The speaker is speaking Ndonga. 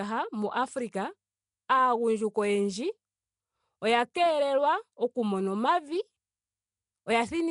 ngeyi mu afrika. aagundjuka oyendji oya keelelwa oku mona omavi. oya